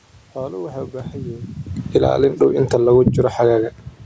Xooluhu waxay u baahan yihiin ilaalin dhow inta lagu jiro xagaaga.